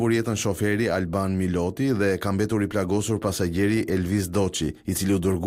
jetën shoferi Alban Miloti dhe ka mbetur i plagosur pasajeri Elvis Doqi, i cili u dërgua